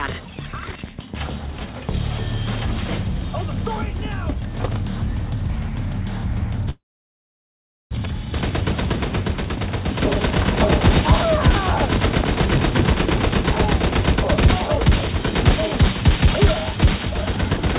at it.